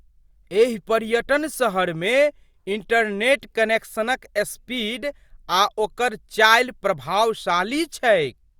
एहि पर्यटन शहरमे इंटरनेट कनेक्शनक स्पीड आ ओकर चालि प्रभावशाली छैक।